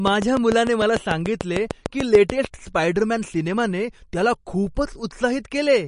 माझ्या मुलाने मला सांगितले की लेटेस्ट स्पायडरमॅन सिनेमाने त्याला खूपच उत्साहित केले.